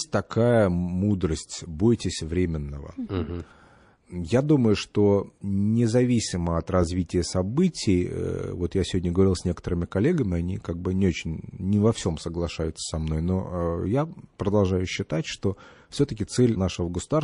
такая мудрость, бойтесь временного. mm я думаю, что независимо от развития событий, э, вот я сегодня говорил с некоторыми коллегами, они как бы не очень, не во всем соглашаются со мной, но э, я продолжаю считать, что все-таки цель нашего государства